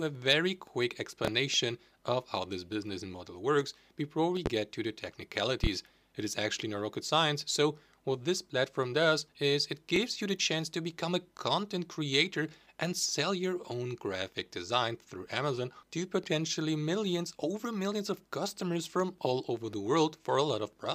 a very quick explanation of how this business model works before we get to the technicalities. It is actually no rocket science, so what this platform does is it gives you the chance to become a content creator and sell your own graphic design through Amazon to potentially millions over millions of customers from all over the world for a lot of